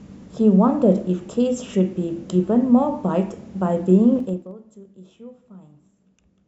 he wondered if case should be given more bite by being able to issue fines